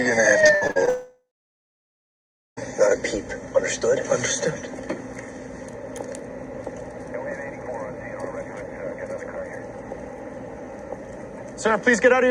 You're gonna have to pull over. not uh, a peep. Understood? Understood. Sir, please get out of